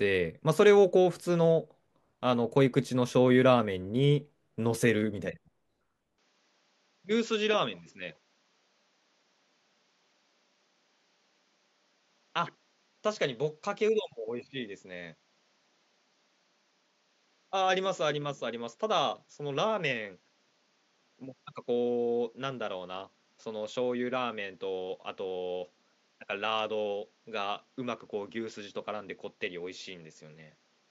て、まあ、それをこう普通の、あの濃い口の醤油ラーメンに乗せるみたいな。牛すじラーメンですね。あ、確かにぼっかけうどんも美味しいですね。あ、あります、あります、あります。ただ、そのラーメン、もうなんかこう、なんだろうな、その醤油ラーメンと、あと、なんかラードがうまくこう牛すじと絡んでこってり美味しいんですよね。